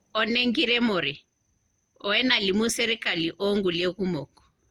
one nkiremore, o enalimu sirkali o nkulie kumok.